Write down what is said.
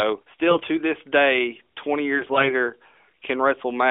still to this day, 20 years later, can wrestle